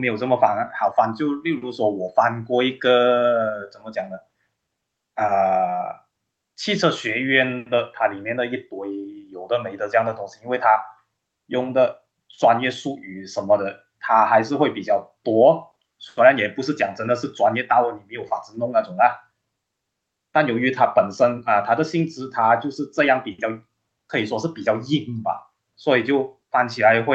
没有这么翻好翻。就例如说，我翻过一个怎么讲呢？呃，汽车学院的它里面的一堆有的没的这样的东西，因为它用的专业术语什么的，它还是会比较多。虽然也不是讲真的是专业到你没有法子弄那种啊，但由于它本身啊、呃它的性质它就是这样比较，可以说是比较硬吧，所以就翻起来